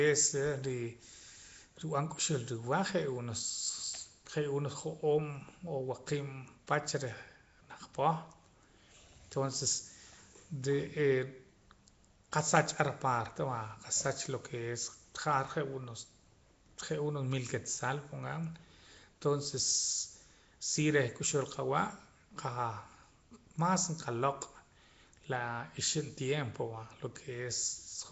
ri rub'an k'uxul riwa' je' unos je' unos jo'oob' o waqiib' pach reh naj poh tonses re'ee qasach ar parte va nqasach lo ke es ja'ar je' unos je' unos mil quetzal pongamole toonses si reh k'uxul qawa' qah maas nqaloq' la ixib' tiempo va lo ke es